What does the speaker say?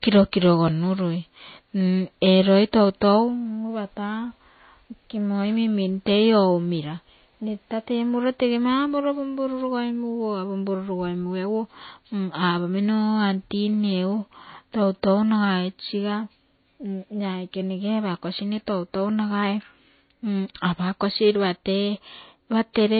kirokiro gonurui, ee loi toutou lopa taa nkimoi mimmitei aumira. mne tata temuro tege mau morilo punpunnu goimuguo, pumpuru rugoimugu egu aponino oo aunty mne egu toutou nagai siga. ia aike nege apakosine toutou nagai apakosi lopate